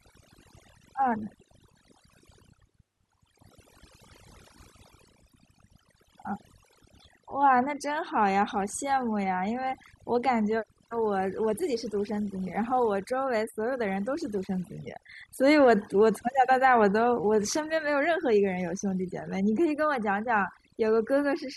嗯嗯，哇，那真好呀，好羡慕呀，因为我感觉我我自己是独生子女，然后我周围所有的人都是独生子女，所以我我从小到大我都我身边没有任何一个人有兄弟姐妹。你可以跟我讲讲有个哥哥是